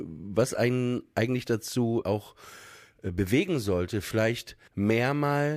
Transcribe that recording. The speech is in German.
was einen eigentlich dazu auch äh, bewegen sollte, vielleicht mehrmal